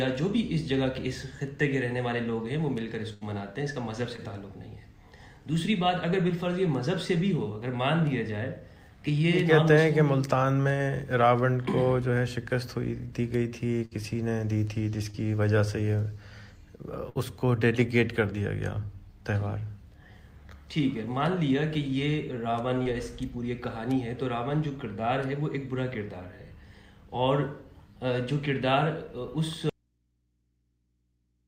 جو بھی اس جگہ کے اس خطے کے رہنے والے لوگ ہیں وہ مل کر اس کو مناتے ہیں اس کا مذہب سے تعلق نہیں ہے دوسری بات اگر بالفرض یہ مذہب سے بھی ہو اگر مان دیا جائے کہ یہ کہتے ہیں کہ ملتان میں راون کو جو ہے شکست ہوئی دی گئی تھی کسی نے دی تھی جس کی وجہ سے یہ اس کو ڈیڈیکیٹ کر دیا گیا تہوار ٹھیک ہے مان لیا کہ یہ راون یا اس کی پوری ایک کہانی ہے تو راون جو کردار ہے وہ ایک برا کردار ہے اور جو کردار اس